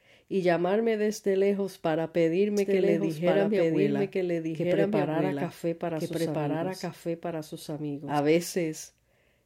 y llamarme desde lejos para pedirme que le dijera a mi abuela que preparara café para sus amigos. A veces